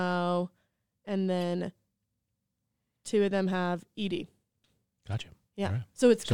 and then two of them have ED. Gotcha. Yeah. Right. So it's so